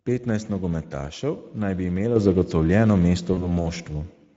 Petnajst nogometašev naj bi imelo zagotovljeno mesto moštvu.